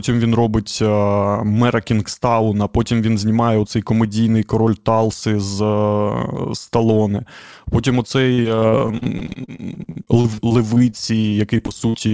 Потім він робить е, мера Кінгстауна, потім він знімає оцей комедійний король Талси з е, Сталоне. Потім оцей е, Лев, Левиці, який по суті